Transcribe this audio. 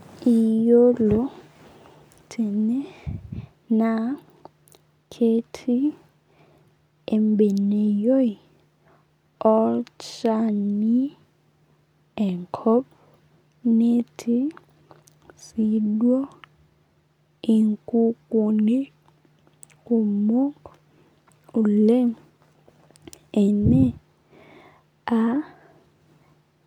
Iyiolo tene naa ketii ebeneyioi olchani enkop neeti sii duo inkukunik kumok oleng' ene aa